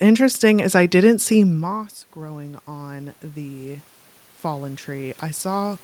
interesting is I didn't see moss growing on the fallen tree. I saw